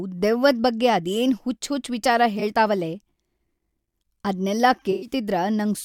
ದೆವ್ವದ್‌ ಬಗ್ಗೆ ಅದೇನ್ ಹುಚ್ಚ್‌ ಹುಚ್ಚ್‌ ವಿಚಾರಾ ಹೇಳ್ತಾವಲೇ, ಅದ್ನೆಲ್ಲ ಕೇಳ್ತಿದ್ರ ನಂಗ್